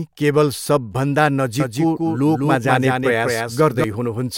केवल सबभन्दा नजिकको लोकमा जाने प्रयास गर्दै हुनुहुन्छ।